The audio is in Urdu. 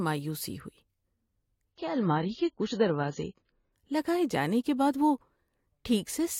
مایوسی ہوئی کہ الماری کے کچھ دروازے لگائے جانے کے بعد وہ ٹھیک سے